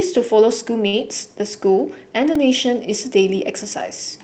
to fellow school mates the school and the nation is a daily exercise